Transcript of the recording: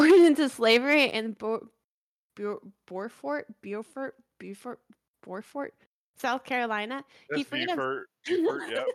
born into slavery in Bo- Bo- Beaufort, Beaufort, Beaufort, Beaufort, South Carolina. That's he freed Beaufort, Beaufort, yep.